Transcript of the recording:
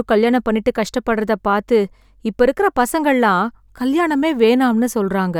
கல்யாணம் பண்ணிட்டு கஷ்ட படுறதா பாத்து இப்ப இருக்க பசங்களாம் கல்யாணமே வேணாம்னு சொல்றாங்க